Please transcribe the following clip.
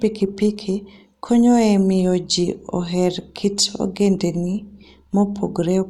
pikipiki konyo e miyo ji oher kit ogendini mopogore